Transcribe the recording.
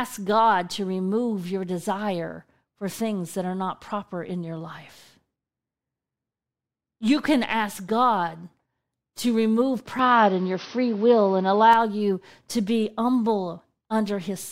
God to remove your desire for things that are not proper in your life. You can ask God to remove pride and your free will and allow you to be humble under His